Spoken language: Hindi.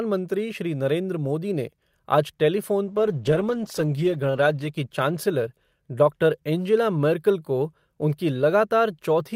प्रधानमंत्री श्री नरेन्द्र मोदी ने आज टेलीफ़ोन पर जर्मन संघीय गणराज्य की चांसलर डॉक्टर एंजेला मर्केल को उनकी लगातार चौथी